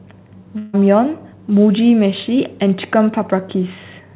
Ramyeon Mugi Meshi and Chicken Paprikas